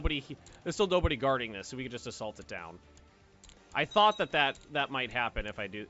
nobody there's still nobody guarding this, so we can just assault it down. I thought that, that that might happen if I do